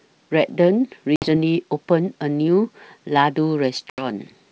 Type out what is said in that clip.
Redden recently opened A New Ladoo Restaurant